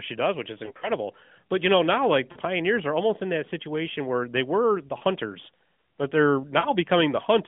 she does, which is incredible. But you know, now like the pioneers are almost in that situation where they were the hunters, but they're now becoming the hunted